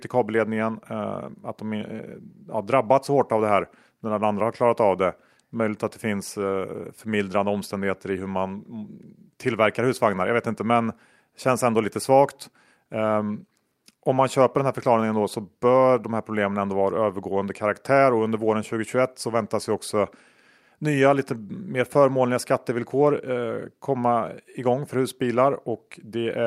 till kabelledningen. Eh, att de eh, har drabbats hårt av det här när den andra har klarat av det. Möjligt att det finns förmildrande omständigheter i hur man mm, tillverkar husvagnar. Jag vet inte, men känns ändå lite svagt. Ehm, om man köper den här förklaringen då så bör de här problemen ändå vara övergående karaktär och under våren 2021 så väntas ju också nya lite mer förmånliga skattevillkor eh, komma igång för husbilar och det